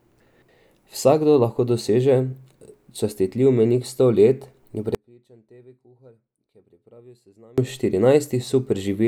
Vsakdo lahko doseže častitljiv mejnik sto let, je štirinajstih super živil